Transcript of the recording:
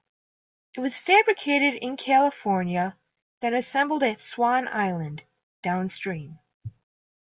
It was fabricated in California then assembled at Swan Island, downstream.